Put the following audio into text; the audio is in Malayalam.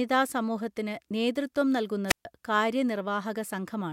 വനിതാ സമൂഹത്തിന് നേതൃത്വം നൽകുന്നത് കാര്യനിർവ്വാഹകസംഘമാണ്